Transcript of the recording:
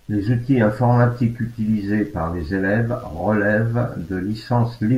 Les outils informatiques utilisés par les élèves relèvent de licences